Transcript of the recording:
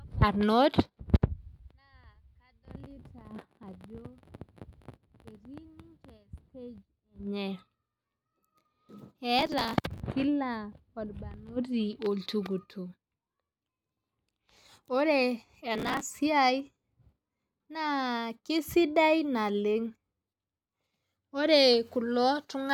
barnot naa kadolita ajo etii ninche stage enche eeta kila orbanoti oltukutuk ore ena siai naa kisidai naleng ore kulo